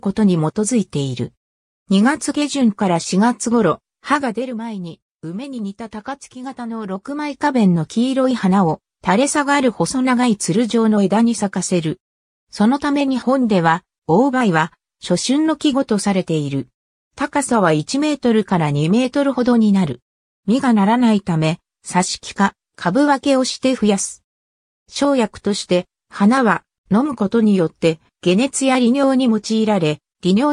ことに基づいている。2月下旬から4月頃、葉が出る前に、梅に似た高月型の6枚花弁の黄色い花を、垂れ下がる細長い鶴状の枝に咲かせる。そのため日本では、大梅は、初春の季語とされている。高さは1メートルから2メートルほどになる。実がならないため、挿し木か、株分けをして増やす。生薬として、花は飲むことによって、下熱や利尿に用いられ、利尿